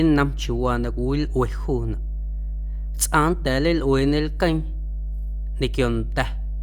nnom chiuuwaa na cwiwilꞌuenaꞌ tsꞌaⁿ nnda̱a̱ nleilꞌueeꞌñê lqueeⁿ ñequio nda̱,